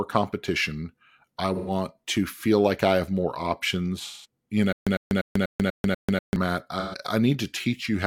competition. I want to feel like I have more options, you know. I'm at. I, I need to teach you how